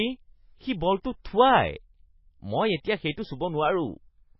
সি বলটোত থুৱায়। মই এতিয়া এইটো চুব নোৱাৰোঁ।